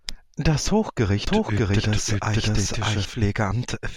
Das Hochgericht übte das eichstättische Pflegamt